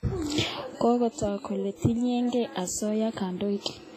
Kokotok kole tiny ye key asoya kandoik